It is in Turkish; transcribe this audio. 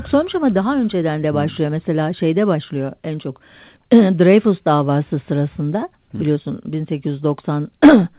soymuş ama daha önceden de başlıyor. Mesela şeyde başlıyor en çok. Dreyfus davası sırasında biliyorsun